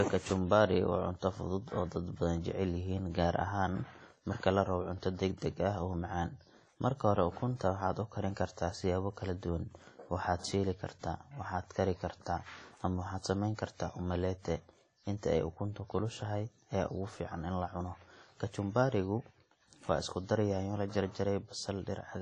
kajumbaari waa cunto fudud aay dad badan aay jecel yihiin, gaar ahaan marka larabo cunto dagdag ah oo macaan, marka hore ukunta waxaa ukarin kartaa siyaabo kala duban, waxaad shiili kartaa, waxaad kari kartaa, ama waxaad sameyni kartaa umalete, inta aay ukunta kulushahay ayaa ugu fican in lacuno, kajumbarigu waa isku dar nyanya lajarjaray, basal, dir